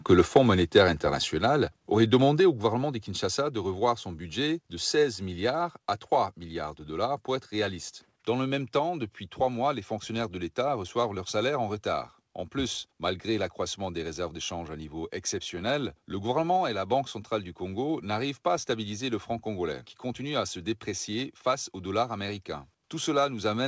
que le Fonds monétaire international aurait demandé au gouvernement de Kinshasa de revoir son budget de 16 milliards à 3 milliards de dollars pour être réaliste. Dans le même temps, depuis trois mois, les fonctionnaires de l'État reçoivent leur salaire en retard. En plus, malgré l'accroissement des réserves d'échange à un niveau exceptionnel, le gouvernement et la Banque centrale du Congo n'arrivent pas à stabiliser le franc congolais, qui continue à se déprécier face au dollar américain. Tout cela nous amène